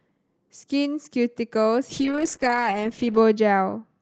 Skin Ceuticals Hiruscar and Fibogel